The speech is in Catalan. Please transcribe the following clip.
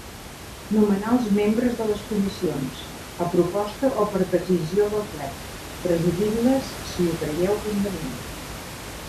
Nomenar els membres de les comissions, a proposta o per decisió del Ple, presidint-les si ho creu convenient.